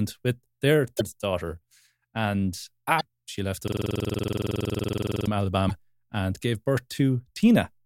with their third daughter. And she left Alabama, and gave birth to Tina,